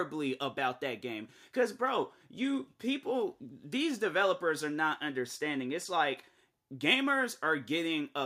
about that game. Cause bro, you people, these developers are not understanding. It's like gamers are getting